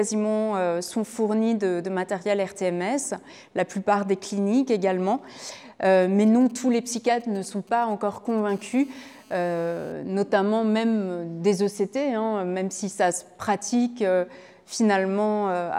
quasiment euh, sont fournies de, matériel RTMS, la plupart des cliniques également. Euh, mais non, tous les psychiatres ne sont pas encore convaincus notamment même des ECT, hein, même si ça se pratique finalement